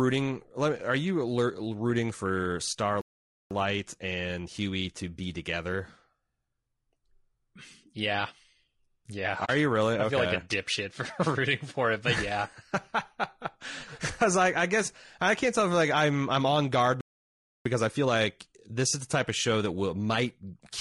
rooting? Are you rooting for Starlight and Hughie to be together? Yeah, yeah. Are you really? I feel like a dipshit for rooting for it, but yeah. Because like I guess I can't tell if like I'm I'm on guard because I feel like this is the type of show that will might